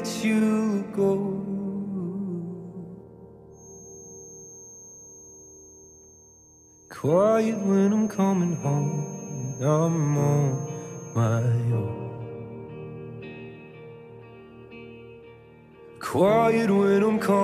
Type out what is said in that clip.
you go. Quiet when I'm coming home. I'm on my own. Quiet when I'm coming